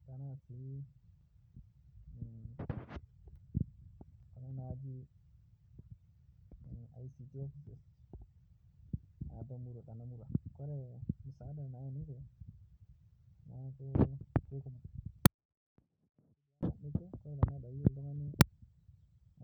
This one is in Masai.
tanasi Kuna naji ict ofices tomura tanamura, Kore musaada nayeu ninche naaku keikumok nekwe Kore duake tanaa keyeu ltungani